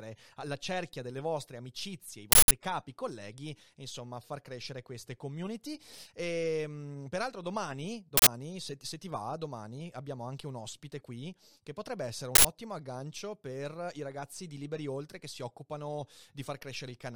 alla cerchia delle vostre amicizie, i vostri capi, colleghi, insomma far crescere queste community. E, ehm, peraltro domani, domani se, se ti va, domani abbiamo anche un ospite qui che potrebbe essere un ottimo aggancio per i ragazzi di Liberi Oltre che si occupano di far crescere il